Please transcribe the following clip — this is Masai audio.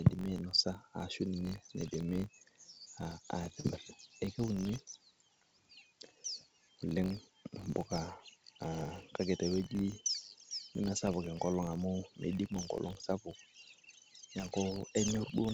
naidimi ainosa ashu ninye naidimi atimir. A keuni oleng' mpuka kake tewueji nemesapuk enkolong' amu midimu enkolong' sapuk neeku enyor duo